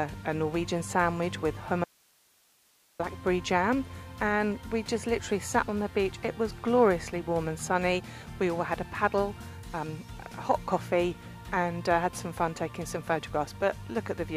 a Norwegian sandwich with hummus blackberry jam and we just literally sat on the beach. It was gloriously warm and sunny. We all had a paddle, um, hot coffee, and uh, had some fun taking some photographs. But look at the view,